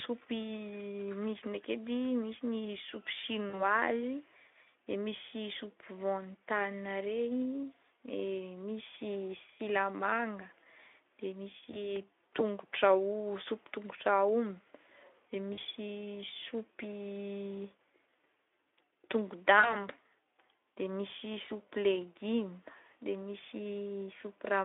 lasopy misy ndraiky edy misy ny soupe chinoise, de misy van tan regny, de misy silamanga, de misy tongotra osy- sopy tongotra omby de misy sopy tongon-dambo, de misy sopy legima, de misy sopy